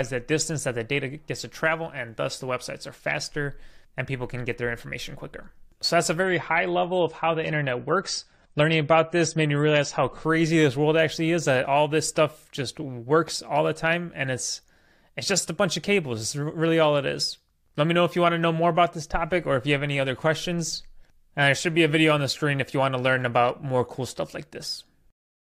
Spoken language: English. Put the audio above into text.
that distance that the data gets to travel, and thus the websites are faster and people can get their information quicker. So that's a very high level of how the internet works. Learning about this made me realize how crazy this world actually is that all this stuff just works all the time and it's it's just a bunch of cables. It's really all it is. Let me know if you want to know more about this topic or if you have any other questions. And there should be a video on the screen if you want to learn about more cool stuff like this.